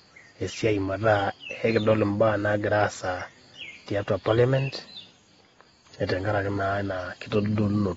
esiai metaa eikidol imbaa naagiraasa tiatua  parliament tengarake naa ina kitodolunoto